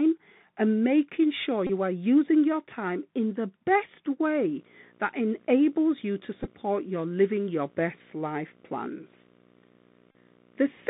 and making sure you are using your time in the best way that enables you to support your living your best life plans. The